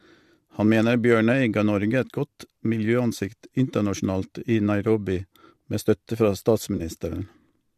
Han mener Bjørnøy ga Norge et godt miljøansikt internasjonalt i Nairobi, med støtte fra statsministeren.